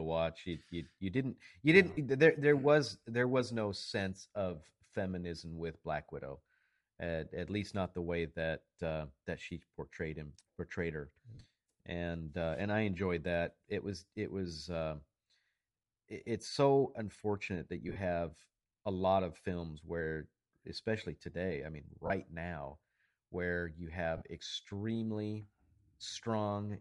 watch. You you, you didn't you didn't yeah. there there was there was no sense of feminism with Black Widow at, at least not the way that uh, that she portrayed him portrayed her mm-hmm. and uh, and I enjoyed that it was it was uh, it, it's so unfortunate that you have a lot of films where especially today I mean right now where you have extremely strong